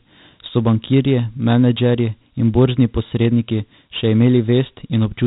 so bankirji, menedžerji in borzni posredniki še imeli vest in